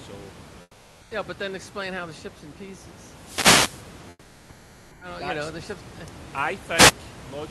So, yeah, but then explain how the ship's in pieces. I don't, That's, you know, the ship's. Eh. I think